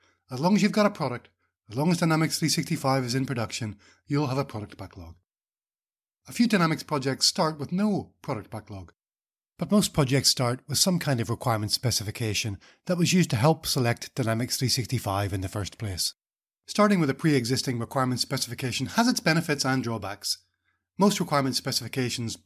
As long as you've got a product, as long as Dynamics 365 is in production, you'll have a product backlog. A few Dynamics projects start with no product backlog. But most projects start with some kind of requirement specification that was used to help select Dynamics 365 in the first place. Starting with a pre existing requirement specification has its benefits and drawbacks. Most requirement specifications